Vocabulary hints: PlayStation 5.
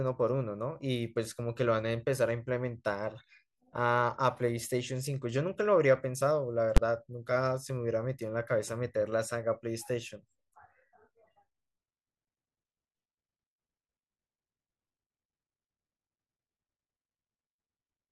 uno por uno, ¿no? Y pues como que lo van a empezar a implementar a, a PlayStation 5. Yo nunca lo habría pensado, la verdad. Nunca se me hubiera metido en la cabeza meter la saga PlayStation.